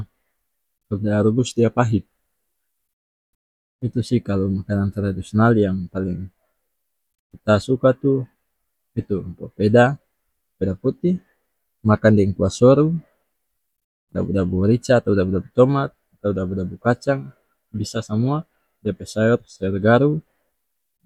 rubus dia pahit itu sih kalu makanan tradisional yang paleng kita suka tu itu popeda popeda putih makang deng kuah soru dabu dabu rica atau dabu tomat atau dabu dabu kacang bisa samua dia pe sayor sayor garu